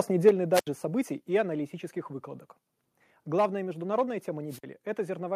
недельный дайджест событий и аналитических выкладок. Главная международная тема недели – это зерновая